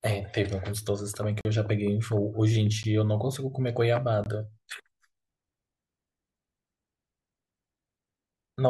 É, teve alguns doces também que eu já peguei em voo. Hoje em dia eu não consigo comer goiabada.